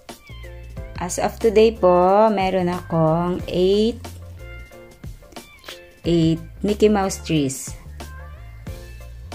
As of today po, meron akong 8 8 Mickey Mouse trees.